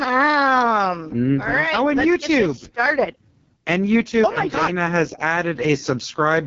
com. Mm-hmm. All right. Oh, and YouTube. started. And YouTube oh and Dana God. has added a subscribe